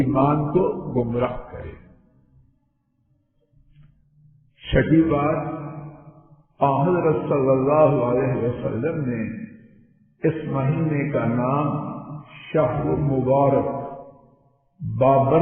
ईमान को गुमराह करे छठी बात हजरत सल्लल्लाहु ने इस महीने का नाम शाह मुबारक बाबरकत